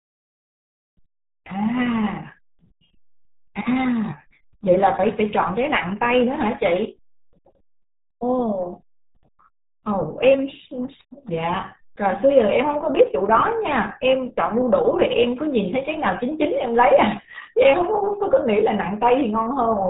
À. À, vậy là phải phải chọn cái nặng tay nữa hả chị? Ồ, ồ em s- s- dạ. Rồi xưa giờ em không có biết vụ đó nha. Em chọn đu đủ rồi em cứ nhìn thấy cái nào chín chín em lấy à. Chứ em không có, có, nghĩ là nặng tay thì ngon hơn mà